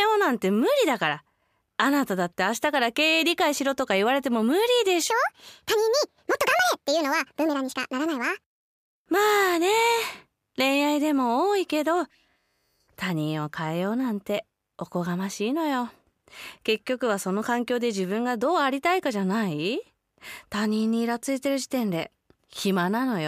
えようなんて無理だから。あなただって明日から経営理解しろとか言われても無理でしょ他人にもっと頑張れっていうのはブーメランにしかならないわ。まあね、恋愛でも多いけど、他人を変えようなんておこがましいのよ。結局はその環境で自分がどうありたいかじゃない他人にイラついてる時点で暇なのよ、